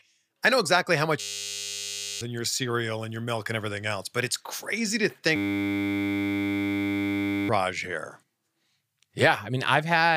i know exactly how much and your cereal and your milk and everything else but it's crazy to think arbitrage here yeah, I mean, I've had